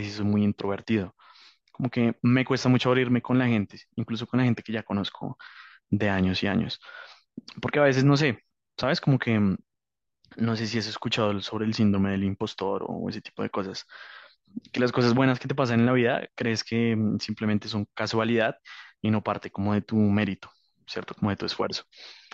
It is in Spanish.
sí soy muy introvertido. Como que me cuesta mucho abrirme con la gente, incluso con la gente que ya conozco de años y años. Porque a veces no sé, ¿sabes? Como que mm, no sé si has escuchado sobre el síndrome del impostor o ese tipo de cosas. Que las cosas buenas que te pasan en la vida crees que mm, simplemente son casualidad y no parte como de tu mérito, ¿cierto? Como de tu esfuerzo.